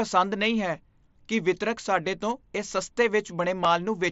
ਪਸੰਦ ਨਹੀਂ ਹੈ ਕਿ ਵਿਤਰਕ ਸਾਡੇ ਤੋਂ ਇਹ ਸਸਤੇ ਵਿੱਚ ਬਣੇ ਮਾਲ ਨੂੰ